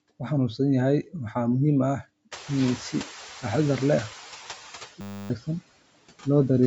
ku xanuunsan yahay, waxaa muhiim ah in si taxaddar leh wanaagsan loo